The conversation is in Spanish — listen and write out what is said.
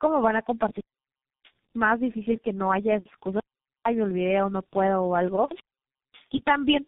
como van a compartir más difícil que no haya excusas me olvidé o no puedo o algo. Y también